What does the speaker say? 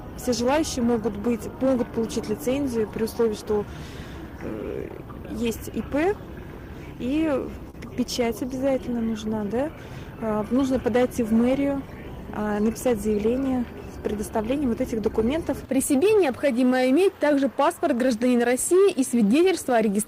Все желающие могут, быть, могут получить лицензию при условии, что э, есть ИП и печать обязательно нужна. Да? Э, нужно подойти в мэрию, э, написать заявление в предоставлении вот этих документов. При себе необходимо иметь также паспорт гражданина России и свидетельство о